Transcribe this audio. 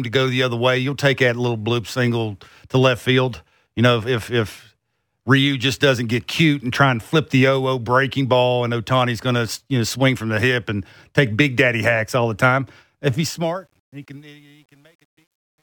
to go the other way. You'll take that little bloop single to left field. You know, if if, Ryu just doesn't get cute and try and flip the 0 breaking ball, and Otani's going to you know swing from the hip and take big daddy hacks all the time. If he's smart, he can he can make a decent